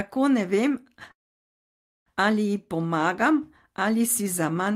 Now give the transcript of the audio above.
Tako ne vem, ali ji pomagam ali si zaman